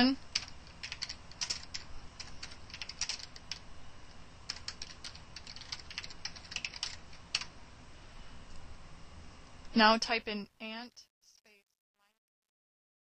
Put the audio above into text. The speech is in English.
Now type in ant space minus f